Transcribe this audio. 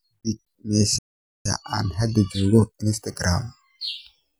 dhig meesha aan hadda joogo instagram